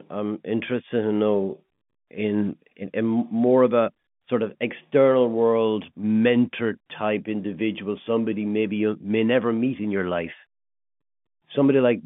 I'm interested to know in in, in more of a sort of external world mentor type individual, somebody maybe you may never meet in your life, somebody like